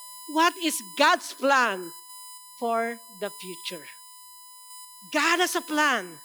what is God's plan for the future. God has a plan.